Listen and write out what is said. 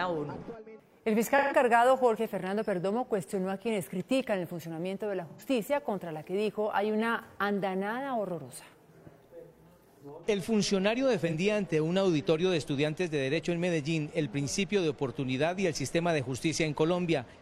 la ONU. El fiscal encargado Jorge Fernando Perdomo cuestionó a quienes critican el funcionamiento de la justicia contra la que dijo hay una andanada horrorosa. El funcionario defendía ante un auditorio de estudiantes de Derecho en Medellín el principio de oportunidad y el sistema de justicia en Colombia.